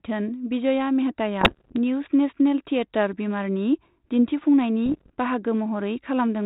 बिथोन विजया मेहताया न्युश नेशनेल थियेटार, वीमारनि दिन्थिफुंनायनि बाहागो महरै खालामदोंमोन।